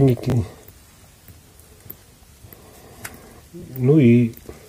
подшипники. Ну и